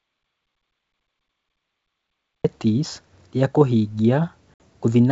Metis rĩa kũhingia:Gũthiĩ